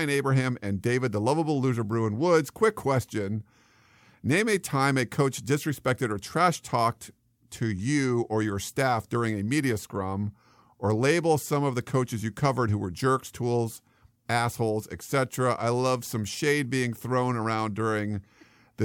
Abraham, and David, the lovable loser Bruin Woods. Quick question. Name a time a coach disrespected or trash talked to you or your staff during a media scrum, or label some of the coaches you covered who were jerks, tools, assholes, etc. I love some shade being thrown around during